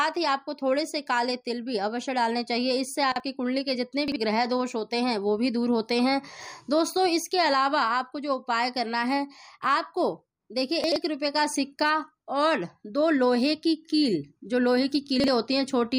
साथ ही आपको थोड़े से काले तिल भी अवश्य डालने चाहिए इससे आपकी कुंडली के जितने भी ग्रह दोष होते हैं वो भी दूर होते हैं दोस्तों इसके अलावा आपको जो उपाय करना है आपको देखिए एक रुपये का सिक्का और दो लोहे की कील जो लोहे की कीलें होती हैं छोटी